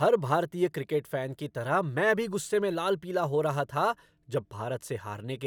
हर भारतीय cricket fan की तरह मैं भी गुस्से में लाल पीला हो रहा था जब भारत से हारने